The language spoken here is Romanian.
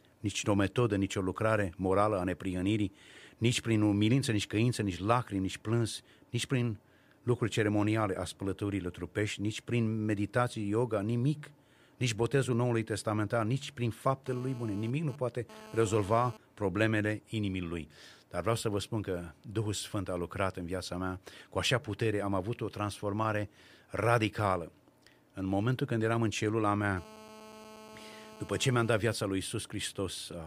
nici o metodă, nici o lucrare morală a neprihănirii, nici prin umilință, nici căință, nici lacrimi, nici plâns, nici prin lucruri ceremoniale a spălăturilor trupești, nici prin meditații, yoga, nimic, nici botezul noului testamentar, nici prin faptele lui bune. Nimic nu poate rezolva problemele inimii lui. Dar vreau să vă spun că Duhul Sfânt a lucrat în viața mea. Cu așa putere am avut o transformare uh, radicală. În momentul când eram în celula mea, după ce mi-am dat viața lui Isus Hristos,